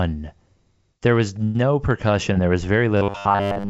There was no percussion. There was very little high end.